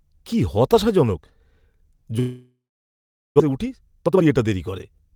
কী হতাশাজনক! উঠি, ততবারই এটা দেরি করে।